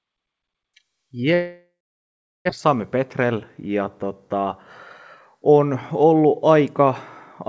Sami Petrel ja tota, on ollut aika,